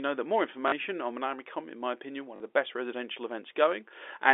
to know that more information on MinamiCon, in my opinion, one of the best residential events going, and